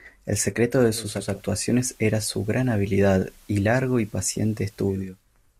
El secreto de sus actuaciones era su gran habilidad y largo y paciente estudio.